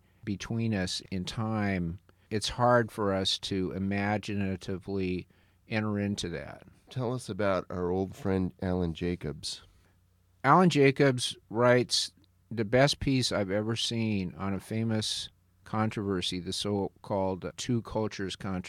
between us in time, it's hard for us to imaginatively enter into that. Tell us about our old friend Alan Jacobs. Alan Jacobs writes the best piece I've ever seen on a famous controversy, the so called two cultures